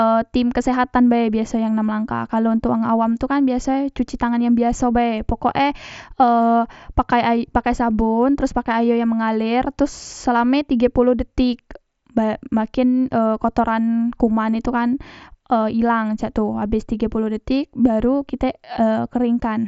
e tim kesehatan be biaso yang nam langkah kalo ontok wong awam tu kan biasoe cuci tangan yang biaso be pokok e e pakai ay pakai sabon pakai ayo yang mengaler terus selame tige polo detik makin e kotoran kuman e tu kan ilang cak tu abes tige polo detik baru kitek e keringkan